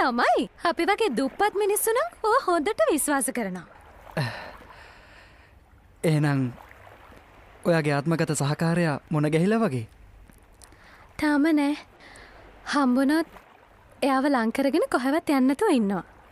තමයි. අපි වගේ දුප්පත් මිනිස්සුනම් ඕ හොඳට විශ්වාස කරනවා. ඒනං ඔයාගේ ආත්මගත සහකාරයා මොන ගැහිලා වගේ. තාම නෑ හම්බුනොත් එයාව ලංකරගෙන කොහැවත් යන්නතුව ඉන්නවා.